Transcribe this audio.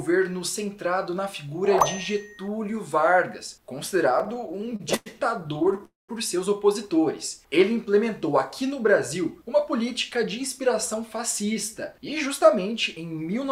governo centrado na figura de Getúlio Vargas, considerado um ditador por seus opositores. Ele implementou aqui no Brasil uma política de inspiração fascista e justamente em